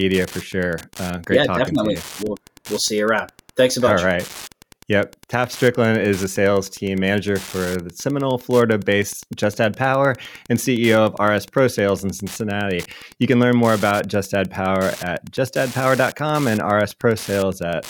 CEDIA for sure. Uh, great yeah, talking definitely. to you. We'll, we'll see you around. Thanks a bunch. All right. Yep. Taft Strickland is a sales team manager for the Seminole, Florida based Just Add Power and CEO of RS Pro Sales in Cincinnati. You can learn more about Just Add Power at justaddpower.com and RS Pro Sales at